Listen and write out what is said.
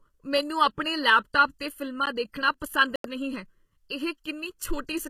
ਮੈਨੂੰ ਆਪਣੇ ਲੈਪਟਾਪ 'ਤੇ ਫ਼ਿਲਮਾਂ ਦੇਖਣਾ ਪਸੰਦ ਨਹੀਂ ਹੈ ਇਹ ਕਿੰਨੀ ਛੋਟੀ